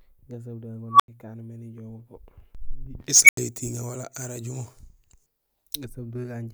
gasabadoor go ikano mé nijoow bubo, imbi ésalo étiŋé wala arajumo, gasabadoor gagu injé